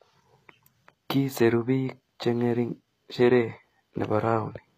kiseru biik chengering shereee nebo rauni